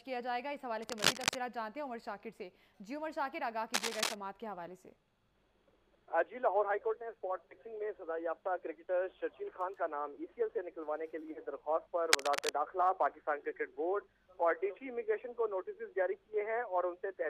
किया जाएगा इस हवाले से मजीद तफसरा जानते हैं उमर शाकिर से जी उमर शाकिर आगाह कीजिएगा इस समात के हवाले से हाँ जी लाहौर हाईकोर्ट ने स्पॉट फिक्सिंग में सजा याफ्ता क्रिकेटर शर्जील खान का नाम एल e से निकलवाने के लिए दरख्वास्त पर वजारत दाखिला पाकिस्तान क्रिकेट बोर्ड और डीसी इमिग्रेशन को नोटिस जारी किए हैं और उनसे